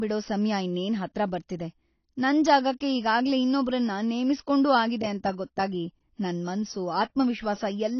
ಬಿಡೋ ಸಮಯ ಇನ್ನೇನ್ ಹತ್ರ ಬರ್ತಿದೆ.. ನನ್ ಜಾಗಕ್ಕೆ ಈಗಾಗ್ಲೇ ಇನ್ನೊಬ್ರನ್ನ ನೇಮಿಸ್ಕೊಂಡೂ ಆಗಿದೆ ಅಂತ ಗೊತ್ತಾಗಿ ನನ್‌ ಮನ್ಸು, ಆತ್ಮವಿಶ್ವಾಸ ಎಲ್ಲ